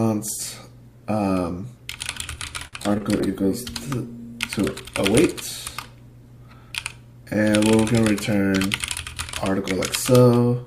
const um, article equals to, to await. And we're going to return article like so.